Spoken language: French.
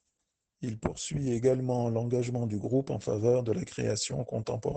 Il poursuit également l’engagement du Groupe en faveur de la création contemporaine.